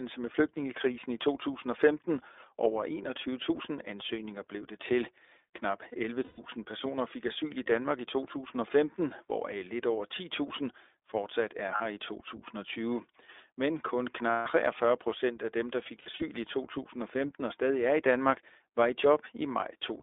med flygtningekrisen i 2015. Over 21.000 ansøgninger blev det til. Knap 11.000 personer fik asyl i Danmark i 2015, hvoraf lidt over 10.000 fortsat er her i 2020. Men kun knap 43 procent af dem, der fik asyl i 2015 og stadig er i Danmark, var i job i maj